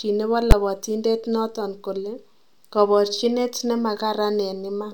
nebo lapatindet noton kole kaparchinet ne makaran en iman